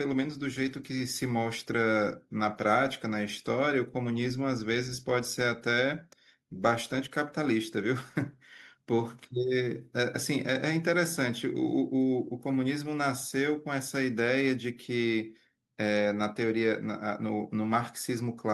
pelo menos do jeito que se mostra na prática, na história, o comunismo às vezes pode ser até bastante capitalista, viu? Porque, é, assim, é, é interessante, o, o, o comunismo nasceu com essa ideia de que, é, na teoria, na- a- no, no marxismo